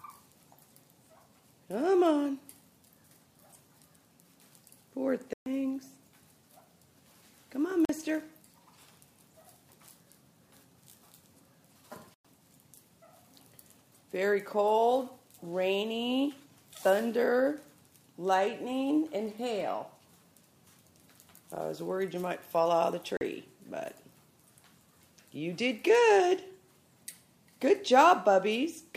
Come on. Poor things. Come on, mister. Very cold, rainy, thunder, lightning, and hail. I was worried you might fall out of the tree, but you did good. Good job, bubbies.